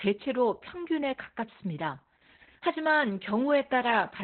대체로 평균에 가깝습니다. 하지만 경우에 따라